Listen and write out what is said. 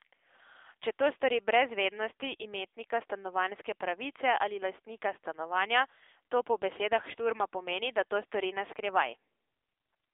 Če to stori brez vednosti imetnika stanovanjske pravice ali lastnika stanovanja, to po besedah Šturma pomeni, da to stori na skrivaj.